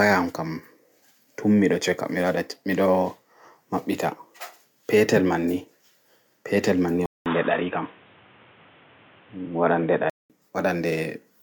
waya am kam tum mi ɗo maɓɓi petel man nin waɗan nɗe ɗari jam waɗan nɗe ɗari waɗan nɗe